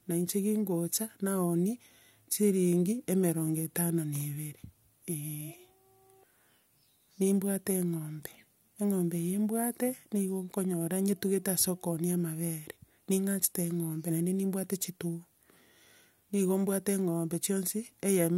nainche kingocha, naonia siringi emerongo etano na ebere, eh nimbwate eng'ombe, eng'ombe eye mbwate nigo okonyora nyetugete ase okoonia amabere, ning'anchete eng'ombe naende nimbwate chitugo. Nigo nimbwate eng'ombe chionsi, eyemo